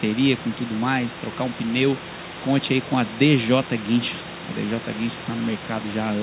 bateria, com tudo mais, trocar um pneu, conte aí com a DJ Guinchos. A DJ Guinchos está no mercado já há